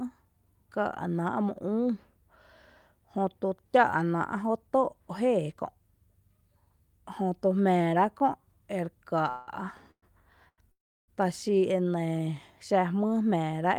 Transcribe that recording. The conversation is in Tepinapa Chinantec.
káa’ náa’ my üü jötu táa’ náa’ jö too’ jéeé kö’ jötu jmaa rá’ kö’ ereká’ taxí enɇɇ xa jmýy e jmⱥⱥ rá’